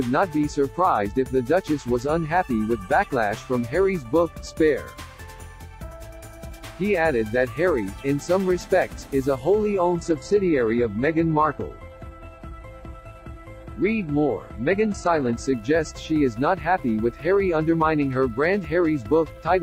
would not be surprised if the Duchess was unhappy with backlash from Harry's book, Spare. He added that Harry, in some respects, is a wholly owned subsidiary of Meghan Markle. Read more. Meghan's silence suggests she is not happy with Harry undermining her brand. Harry's book, titled